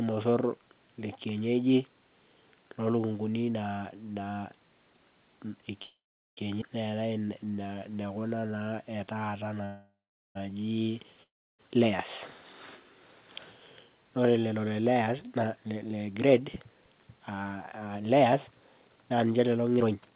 ormosor lekienyeji lolukunkuni ekienyeji ,neetae naa nekuna taata naaji [cs[layers naa ore lelo le layers naa ninche lelo ngiroin